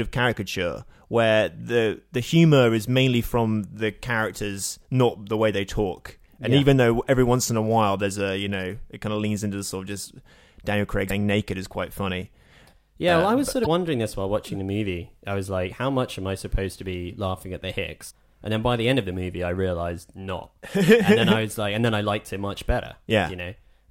of caricature, where the the humor is mainly from the characters, not the way they talk. And yeah. even though every once in a while there's a you know it kind of leans into the sort of just Daniel Craig saying naked is quite funny. Yeah, well, I um, was but, sort wondering this while watching the movie. I was like, how much am I supposed to be laughing at the Hicks? And then by the end of the movie, I realized not. and then I was like, and then I liked it much better. Yeah, you know.